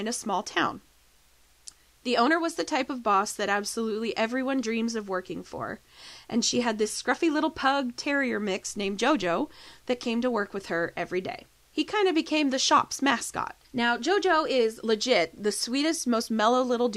of small town. The owner was the type of boss that absolutely everyone dreams of working for, and she had this scruffy little pug terrier mix named Jojo that came to work with her every day. He kind of became the shop's mascot. Now, Jojo is legit the sweetest, most mellow little